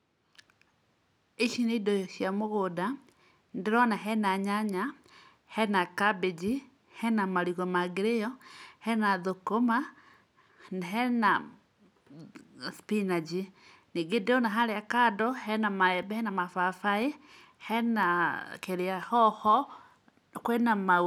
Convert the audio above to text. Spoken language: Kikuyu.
Ici nĩ indo cia mũgũnda, nĩ ndĩrona hena nyanya, hena kambĩngi, hena marigũ mangĩrĩo, hena thũkũma, na hena spinach, ningĩ ndĩrona harĩa kando hena maembe hena mababaĩ, hena kĩrĩa, hoho, kwĩna maũndũ